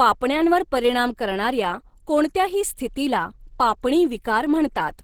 पापण्यांवर परिणाम करणाऱ्या कोणत्याही स्थितीला पापणी विकार म्हणतात.